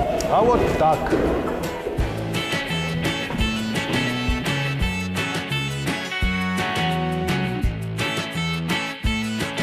А вот так.